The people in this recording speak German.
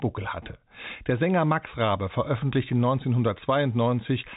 Buckel hatte. Der Sänger Max Rabe veröffentlichte 1992